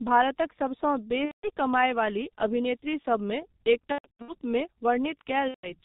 भारतक सबसँ बेसी कमायवाली अभिनेत्रीसबमे एकटाक रूपमे वर्णित कयल जाइत